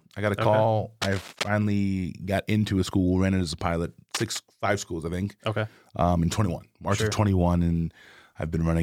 I got a okay. call. I finally got into a school, ran it as a pilot, six, five schools, I think. Okay. Um, in 21, March sure. of 21, and I've been running